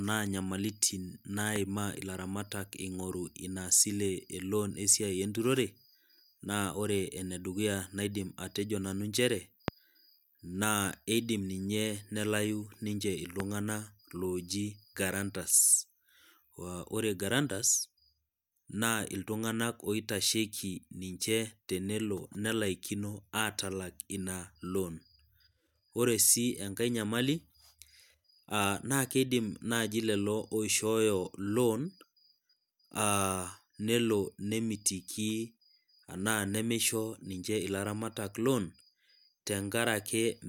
ena nyamalitin naima ilaramatak eingoru isilen eloon esiai enturore, naa ore enedukuya naaidim ateejo nanu nchere ,naa eidim ninche nelau iltunganak looji garantas. ore garantas na iltunganak oitasheki ninche tenelo nelaikino atalaak ina loon. ore enkae nyamali ,naa keidim naaji lelo oishoyo loon nemitiki enaa nemeisho ninche ilaramatak loon tenkaraki